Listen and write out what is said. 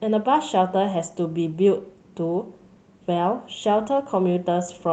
and a bus shelter has to be built to well shelter commuters from